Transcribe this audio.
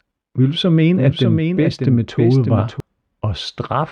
ville du så mene, at den bedste metode var at straffe